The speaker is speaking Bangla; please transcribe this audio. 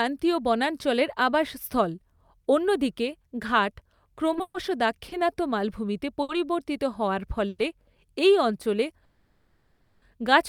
ক্রান্তীয় বনাঞ্চলের আবাস স্থল, অন্যদিকে ঘাট ক্রমশ দাক্ষিণাত্য মালভূমিতে পরিবর্তিত হওয়ার ফলে এই অঞ্চলে